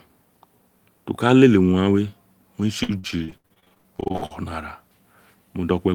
tr o ka lele urun ghaan we owun re tse ujirin bi ogho ni ara mo dokpe